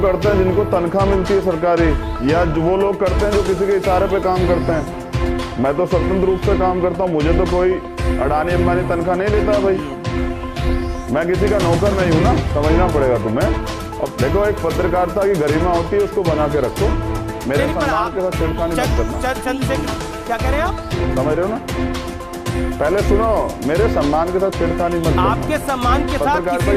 करते हैं जिनको तनख्वाह मिलती है सरकारी या जो वो लोग करते हैं जो किसी के इशारे पे काम करते हैं मैं तो स्वतंत्र रूप से काम करता हूँ मुझे तो कोई अडानी अंबानी तनख्वाह नहीं लेता भाई मैं किसी का नौकर नहीं हूँ ना समझना पड़ेगा तुम्हें अब देखो एक पत्रकारिता की गरिमा होती है उसको बना के रखो मेरे सम्मान के साथ छेड़खानी मत करना क्या कह रहे हो आप समझ रहे हो ना पहले सुनो मेरे सम्मान के साथ छेड़खानी मत आपके सम्मान के साथ किसी